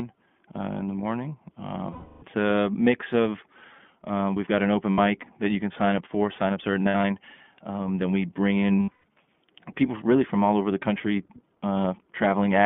uh, in the morning. Um, it's a mix of, um, we've got an open mic that you can sign up for. Sign ups are at 9. Um, then we bring in people really from all over the country, uh, traveling